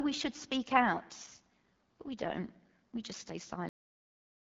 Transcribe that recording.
we should speak out, but we don't. We just stay silent.